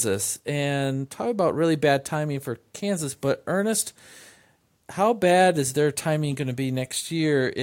and talk about really bad timing for Kansas. But Ernest, how bad is their timing going to be next year